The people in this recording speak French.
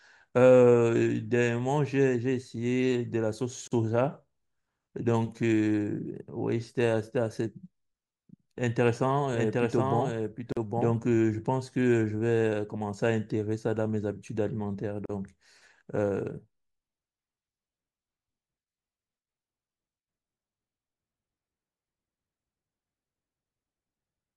Euh, dernièrement, j'ai j'ai essayé de la sauce soja. Donc, euh, oui, c'était c'était assez intéressant, euh, plutôt bon. Donc, euh, je pense que je vais commencer à intégrer ça dans mes habitudes alimentaires. Donc, euh,